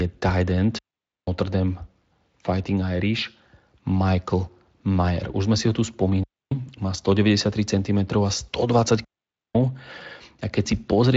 tight end Notre Dame Fighting Irish Michael Mayer. Už sme si ho tu spomínali, má 193 cm a 120 a keď si pozriete